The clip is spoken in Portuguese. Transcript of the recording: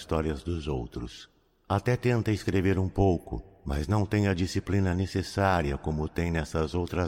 histórias dos outros. Até tenta escrever um pouco, mas não tem a disciplina necessária como tem nessas outras